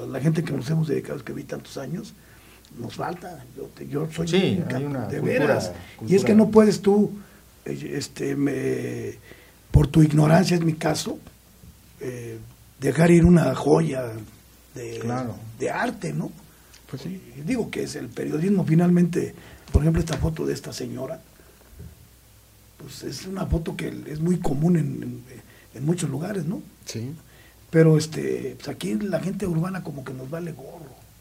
la gente que nos hemos dedicado, que vi tantos años, nos falta. Yo, soy hay una de veras. Y es que no puedes tú, eh, este, me, por tu ignorancia es mi caso, eh, dejar ir una joya de, arte, ¿no? Pues Digo que es el periodismo finalmente, por ejemplo, esta foto de esta señora, pues es una foto que es muy común en, muchos lugares, ¿no? Sí. Pero este, pues, aquí la gente urbana como que nos vale gorro.